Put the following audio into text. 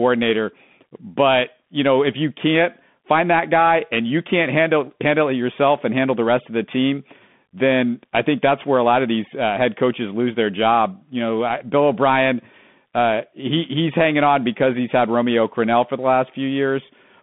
coordinator. But you know, if you can't find that guy and you can't handle handle it yourself and handle the rest of the team, then I think that's where a lot of these uh, head coaches lose their job. You know, Bill O'Brien, uh, he he's hanging on because he's had Romeo Crennel for the last few years.